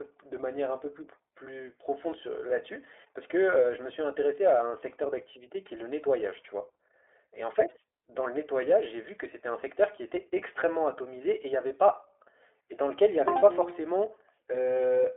peu, de manière un peu plus, plus profonde sur- là-dessus, parce que euh, je me suis intéressé à un secteur d'activité qui est le nettoyage, tu vois. Et en fait, dans le nettoyage, j'ai vu que c'était un secteur qui était extrêmement atomisé et il y avait pas et dans lequel il n'y avait pas forcément euh,